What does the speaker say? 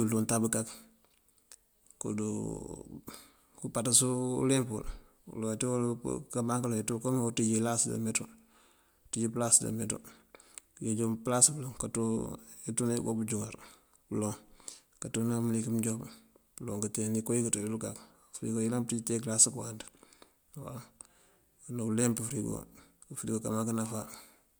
uwul dí untab kak kumpas uleemp wël. Uloŋ aţú kabangëla kom bí inţíj ilas dí bameeţú, ilas dí bameeţú. Kënjeej pëlas pëloŋ kanţú inko bënjúŋar, pëloŋ kanţúna mëlik mënjuwáab, pëloŋ kënteen koowu wí kënţú wí dí bameeţú wël kak. Ufërigo ayëlan pënţíj te këlas këwáanţ waw. Wël waŋ uleemp fërigo, fërigo aká mak náfá.